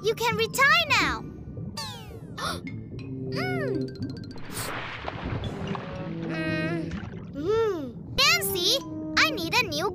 you can retire now. mm. Mm. Nancy, I need a new